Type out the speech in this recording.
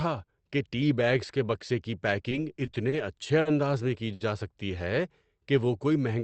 تھا کہ tea bags کے بکسے کی پیکنگ اتنے اچھے انداز میں جا سکتی ہے کہ وہ کوئی مہنگا